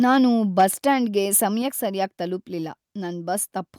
ನಾನು ಬಸ್ ಸ್ಟ್ಯಾಂಡ್‌ಗೆ ಸಮಯಕ್ ಸರ್ಯಾಗ್ ತಲುಪ್ಲಿಲ್ಲ, ನನ್ ಬಸ್